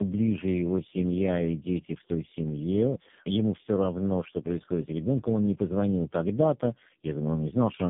ближе его семья и дети в той семье, ему все равно, что происходит с ребенком, он не позвонил тогда-то, я говорю, «Ну, он не знал, что